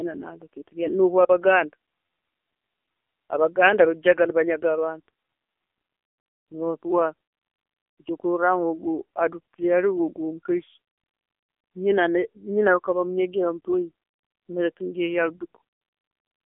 Nubwo abaganda, baijaga nebanyaga abantu kyokuroraho, ogwo haroho aliwobukaiso, nyine bababa bamunyagire bamutwaire.